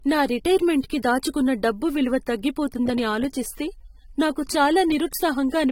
నా రిటైర్మెంట్కి దాచుకున్న డబ్బు విలువ తగ్గిపోతుందని ఆలోచిస్తే నాకు చాలా నిరుత్సాహంగా